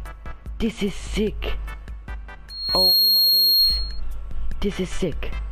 This is sick. Oh my days. This is sick.